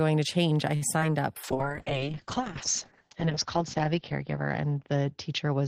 going to change, I signed up for a class and it was called Savvy Caregiver. And the teacher was